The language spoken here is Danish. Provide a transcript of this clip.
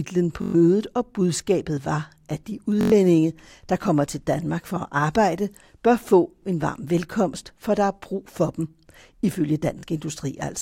titlen på mødet, og budskabet var, at de udlændinge, der kommer til Danmark for at arbejde, bør få en varm velkomst, for der er brug for dem. Ifølge Dansk Industri altså.